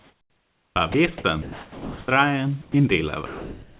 Pa vesten, vztrajen in delaven.